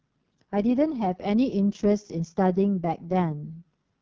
I didn't have any interest in studying back then